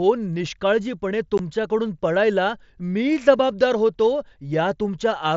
phone निष्काळजीपणे तुमच्याकडून पडायला मी जबाबदार होतो या तुमच्या